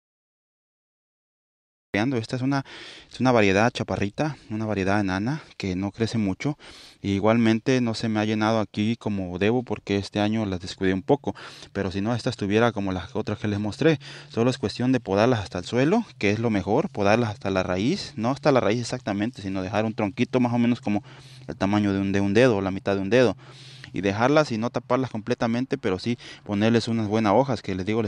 floreando esta es una, es una variedad chaparrita una variedad enana que no crece mucho e igualmente no se me ha llenado aquí como debo porque este año las descuidé un poco pero si no esta estuviera como las otras que les mostré solo es cuestión de podarlas hasta el suelo que es lo mejor podarlas hasta la raíz no hasta la raíz exactamente sino dejar un tronquito más o menos como el tamaño de un, de un dedo la mitad de un dedo y dejarlas y no taparlas completamente, pero sí ponerles unas buenas hojas que les digo, les